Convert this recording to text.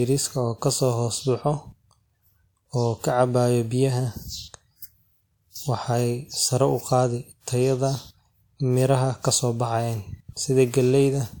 yaryariska oo ka soo hoos bahoo oo ka cabay biyaha waxay saro u qaadi tayada miraha ka soo bahayan side gelayd ah.